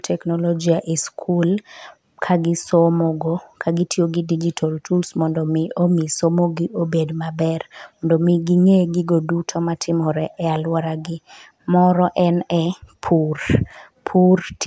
teknolojia e skul ka gisomo go ka gitiyo gi digital tools mondo mi somo gi obed maber mondo mi gibed gigo duto matimore e aluoragi moro en e pur, pur